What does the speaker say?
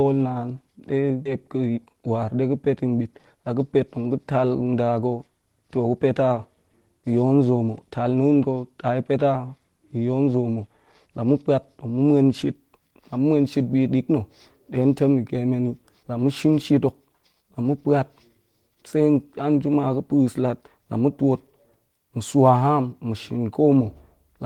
bo̱o̱l naan, de ep ga̱ war ɗe ga̱ pet ta̱ bit., la ga̱ pet tong ga nda ga̱ to ga̱ pet ta, ga̱ yol zoom hok, tal na̱a̱n ga̱ ta yi pet ta, yi yol zoom hok. La ma̱ puat tong ma̱ muan shit, la ma̱ muan shit, la ma̱ muan shit bi dik na̱ de tamake men ni, la shin shit tok la ma̱ puat se anjima ga̱ pes lat, la ma̱ tuot mu sua haam, ma shin koma̱ la